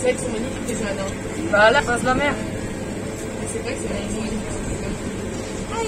sacs, sont magnifiques tes jardins. Bah là, face de la mer. C'est vrai que c'est